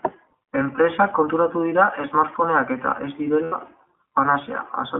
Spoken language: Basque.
Enpresak konturatu dira smartphoneak-eta ez direla panazea, azaldu